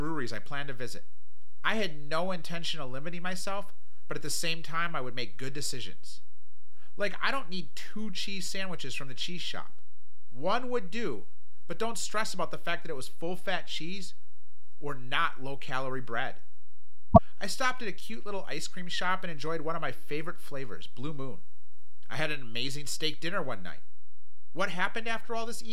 breweries I planned to visit. I had no intention of limiting myself, but at the same time, I would make good decisions. Like, I don't need two cheese sandwiches from the cheese shop. One would do, but don't stress about the fact that it was full fat cheese or not low calorie bread. I stopped at a cute little ice cream shop and enjoyed one of my favorite flavors, Blue Moon. I had an amazing steak dinner one night. What happened after all this